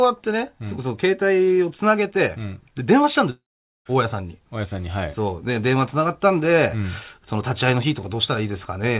わってね、うん、その携帯をつなげて、で電話したんで大家さんに。大家さんに、はい。そう。で、電話つながったんで、その立ち会いの日とかどうしたらいいですかね、